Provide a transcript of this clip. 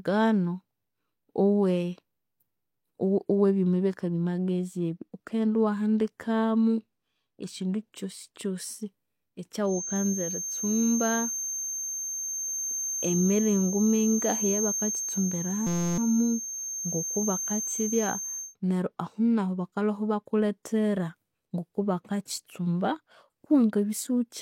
owe- owebyuma ebyakalimagezi ebi. Ghukaghenda iwahandikamu ekyindu kyosikyosi ekyaghukanza eritsumba, emiringo mingahi eyabakakyitsumbiramu, ngokubakakyirya, neryo ahunahu bakalhwehu ebikulethera ngokubakakyitsumba. Kuwangabya isighukyasi,